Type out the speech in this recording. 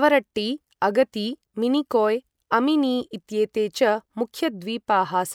कवरट्टी, अगती, मिनिकोय, अमिनी इत्येते च मुख्यद्वीपाः